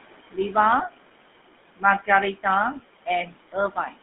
Leva Margaretha and Erwin